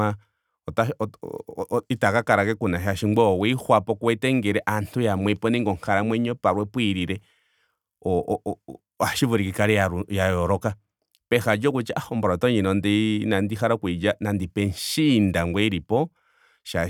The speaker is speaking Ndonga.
itaga kala ge kuna molwaashoka ngoye owa ihwapo. ku wete ngele aangtu yamwepo nenge onkalamwenyo palwe pwiilile o- o ohashi vulika yi kale ya- ya yooloka. Peha lyoku ah omboloto ndjino ndeyi inandi hala okuyi lya nandi yipe mushiinda ngu elipo shaashi